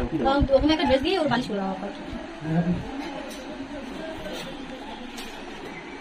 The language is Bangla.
কি দেবো কোনো একটা ড্রেস দিয়ে ওর বালিশ করে দাও